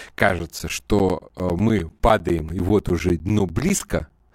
кажется, что э, мы падаем, и вот уже дно близко,